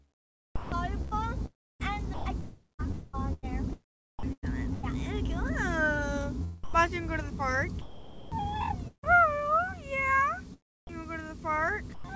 a volleyball and a green soccer ball in there. Really? Yeah, that's yeah. Cool. Boss, you want to go to the park?